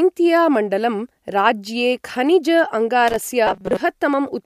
जैन्तिया मण्डलं राज्ये खनिज अङ्गारस्य बृहत्तमं